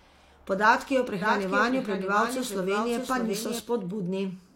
Podatki o prehranjevanju prebivalcev Slovenije pa niso vzpodbudni.